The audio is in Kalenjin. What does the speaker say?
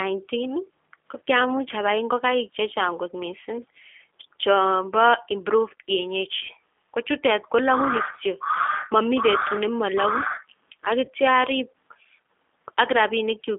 ko kyamuch abai ngokaik che chang kot mising, chon bo improved kienyeji ko chutet kologu kityo momi betut nemologu ak kiityo orib ak rabinikyuk